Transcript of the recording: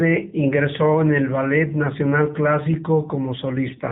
ingresó en el Ballet Nacional Clásico como solista.